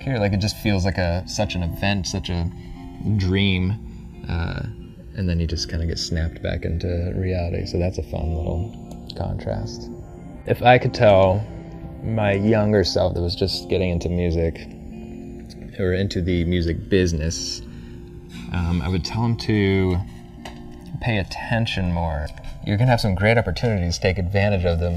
here. Like it just feels like a such an event, such a dream, uh, and then you just kind of get snapped back into reality. So that's a fun little contrast. If I could tell my younger self that was just getting into music or into the music business, um, I would tell them to pay attention more. You're gonna have some great opportunities. Take advantage of them.